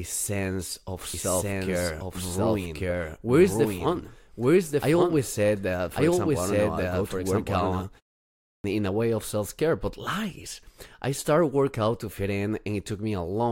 sense of self care ruined? Where is the fun? I always said that, for example, I don't know, I go to workout, in a way of self care, but lies. I started workout to fit in, and it took me a long